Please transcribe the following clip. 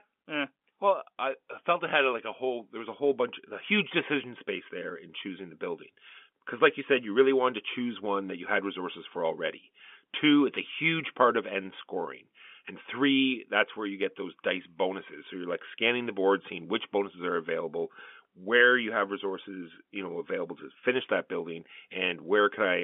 eh. Well, I felt it had like a whole, there was a whole bunch, a huge decision space there in choosing the building. Cause like you said, you really wanted to choose one that you had resources for already. Two, it's a huge part of end scoring. And three, that's where you get those dice bonuses. So you're like scanning the board, seeing which bonuses are available, where you have resources, you know, available to finish that building and where can I